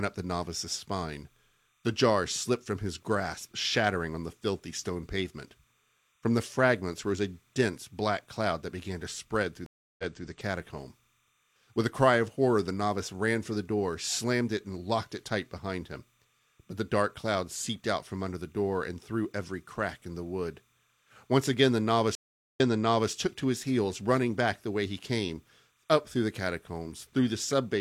up the novice's spine. The jar slipped from his grasp, shattering on the filthy stone pavement. From the fragments rose a dense black cloud that began to spread through the catacomb. With a cry of horror, the novice ran for the door, slammed it, and locked it tight behind him. But the dark cloud seeped out from under the door and through every crack in the wood. Once again, the novice took to his heels, running back the way he came, up through the catacombs, through the sub